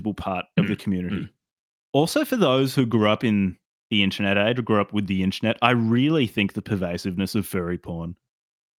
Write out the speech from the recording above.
part of the mm, community mm. also for those who grew up in the internet age or grew up with the internet i really think the pervasiveness of furry porn